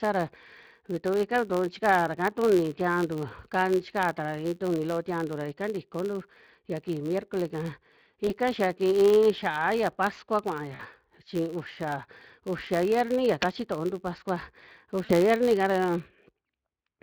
ra vituu ika, vituu chikara'ka tuni tiaantu kan kicha tara iin tuni loo tiantu ra ika ntikontu ya kivi miercole'ka, ika xa kii xia'a ya pascua kuaya, chi uxa, uxa yierni ya kachi toontu pascua uxa yierni'ka ra,